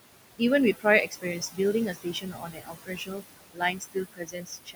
even with prior experience building a station on an operational line still presents challenges